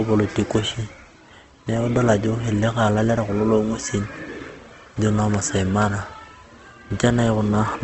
iloitikoshi neeku kelelek aa elaleta loo ng'uesi tee maasai mara